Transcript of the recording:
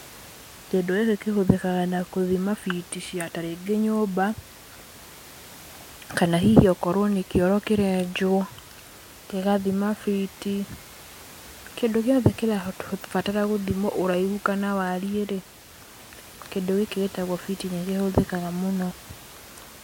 kĩndũ gĩkĩ kĩhũthĩkaga na gũthima biti cia ta rĩngĩ nyũmba, kana hihi okorwo nĩ kĩoro kĩrenjwo, gĩgathima biti, kĩndũ gĩothe kĩrabatara gũthimwo ũraihu kana wariĩ rĩ, kĩndũ gĩkĩ gĩtagwo biti nĩkĩhũthĩkaga mũno,